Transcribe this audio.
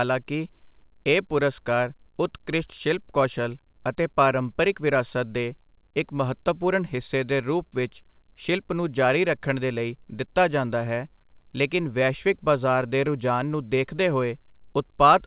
ਹਾਲਾਕਿ ਇਹ ਪੁਰਸਕਾਰ ਉਤਕ੍ਰਿਸ਼ਟ ਸ਼ਿਲਪ ਕੌਸ਼ਲ ਅਤੇ ਪਾਰੰਪਰਿਕ ਵਿਰਾਸਤ ਦੇ ਇੱਕ ਮਹੱਤਵਪੂਰਨ ਹਿੱਸੇ ਦੇ ਰੂਪ ਵਿੱਚ ਸ਼ਿਲਪ ਨੂੰ ਜਾਰੀ ਰੱਖਣ ਦੇ ਲਈ ਦਿੱਤਾ ਜਾਂਦਾ ਹੈ, ਲੇਕਿਨ ਵੈਸ਼ਵਿਕ ਬਜ਼ਾਰ ਦੇ ਰੂਝਾਨ ਨੂੰ ਦੇਖਦੇ ਹੋਏ ਉਤਪਾਦ